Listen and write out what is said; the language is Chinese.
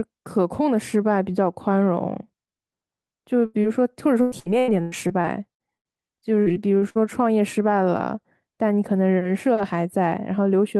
可控的失败比较宽容，就是比如说，或者说体面一点的失败，就是比如说创业失败了，但你可能人设还在，然后留学